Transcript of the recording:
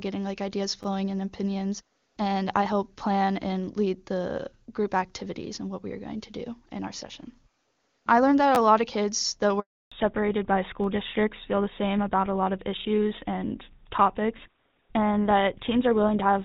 getting like ideas flowing and opinions, and I helped plan and lead the group activities and what we were going to do in our session. I learned that a lot of kids that separated by school districts feel the same about a lot of issues and topics, and that teens are willing to have